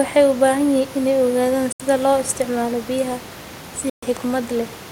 waxay u baahan yihiin inay ogaadaan sida loo isticmaalo biyaha si xikmad leh.